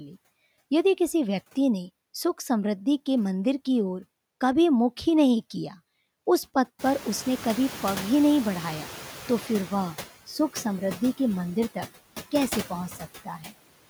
ले यदि किसी व्यक्ति ने सुख समृद्धि के मंदिर की ओर कभी मुख ही नहीं किया उस पथ पर उसने कभी पग ही नहीं बढ़ाया तो फिर वह सुख समृद्धि के मंदिर तक कैसे पहुंच सकता है